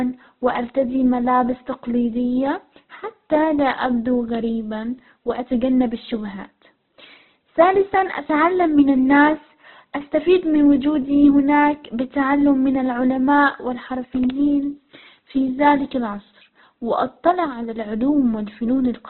وارتدي ملابس تقليدية، حتى لا ابدو غريبا واتجنب الشبهات. سالسا اتعلم من الناس استفيد من وجودي هناك بتعلم من العلماء والحرفيين في زلك العصر واطلع على العلوم والفنون